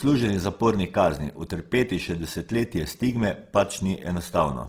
odsluženi zaporni kazni utrpeti še desetletje stigme pač ni enostavno.